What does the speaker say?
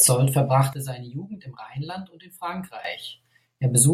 Petzold verbrachte seine Jugend im Rheinland und in Frankreich; er besuchte